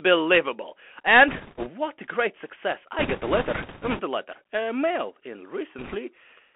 unbelievable. And what a great success! I got a letter, uh, not a letter, a mail in recently.